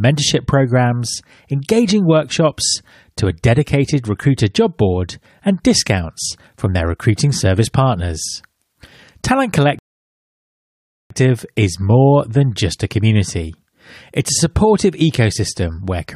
mentorship programs, engaging workshops, to a dedicated recruiter job board and discounts from their recruiting service partners. Talent Collective is more than just a community. It's a supportive ecosystem where